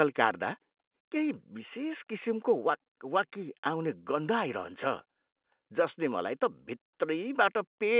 काट्दा केही विशेष किसिमको वाकवाकी आउने गन्ध आइरहन्छ, जसले मलाई त भित्रैबाट पेट